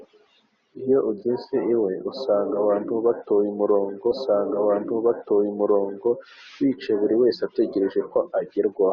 Iyo ugeze uwe usanga abantu batoye umurongo, bicaye buri wese ategereje ko agerwaho.